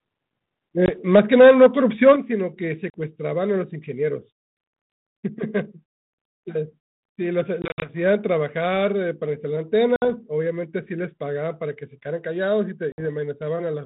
eh, más que nada no corrupción, sino que secuestraban a los ingenieros. Eh, Sí, los, los hacían trabajar eh, para instalar antenas, obviamente sí les pagaban para que se quedaran callados y, te, amenazaban a las